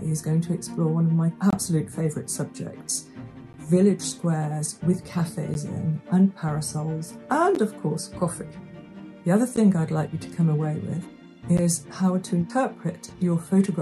is going to explore one of my absolute favourite subjects, village squares with cafes in and parasols and of course coffee. The other thing I'd like you to come away with is how to interpret your photograph